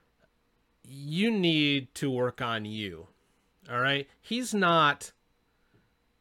you need to work on you. All right? He's not.